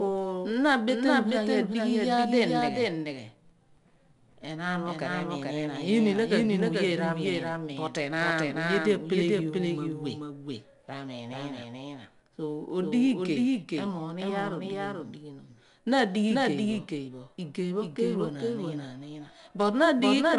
na betenu bin a gril radishi iyaar idi inghe enaan pho ken re miniyina muno oye re meen pu oyedi ra peleghion oye enaan pho remini yina odighi igey emoogh ni iyaar odighinom na dighi igeypo igey pho ke ruaniyina kuna